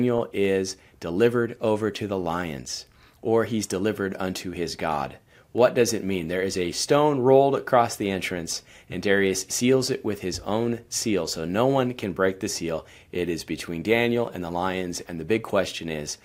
is delivered over to the lions, or he's delivered unto his God. What does it mean? There is a stone rolled across the entrance, and Darius seals it with his own seal, so no one can break the seal. It is between Daniel and the lions, and the big question is